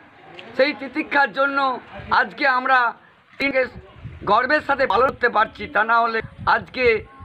সেই তিতিক্ষার জন্য আজকে আমরা দিনটাকে গর্বের করতে পারছি তা না হলে আজকে